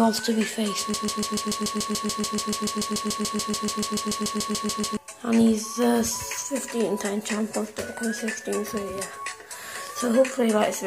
wants to be face and and he's the 15 time champ of Bitcoin 16. So yeah. So hopefully you like this